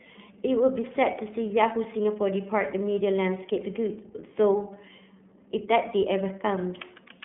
it will be sad to see Yahoo Singapore depart the media landscape for good though if that day ever comes